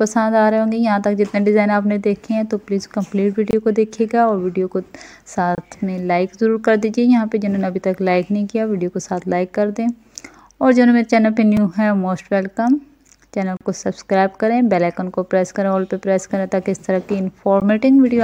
पसंद आ रहे होंगे यहाँ तक जितने डिज़ाइन आपने देखे हैं तो प्लीज़ कंप्लीट वीडियो को देखिएगा और वीडियो को साथ में लाइक ज़रूर कर दीजिए यहाँ पे जिन्होंने अभी तक लाइक नहीं किया वीडियो को साथ लाइक कर दें और जिन्होंने मेरे चैनल पे न्यू है मोस्ट वेलकम चैनल को सब्सक्राइब करें बेलाइकन को प्रेस करें ऑल पर प्रेस करें ताकि इस तरह की इन्फॉर्मेटिव वीडियो